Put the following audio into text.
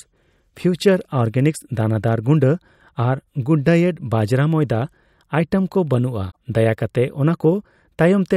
future Organics ᱫᱟᱱᱟᱫᱟᱨ ᱜᱩᱰᱟᱹ ᱟᱨ ᱜᱩᱰᱰᱟᱭᱮᱴ ᱵᱟᱡᱨᱟ ᱢᱚᱭᱫᱟ ᱟᱭᱴᱮᱢ ᱠᱚ ᱵᱟᱹᱱᱩᱜᱼᱟ, ᱫᱟᱭᱟ ᱠᱟᱛᱮ ᱚᱱᱟᱠᱚ ᱛᱟᱭᱚᱢᱛᱮ